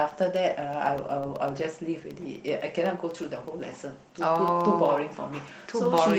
after that uh I'll I'll I'll just leave already I cannot go through the whole lesson too too too boring for me so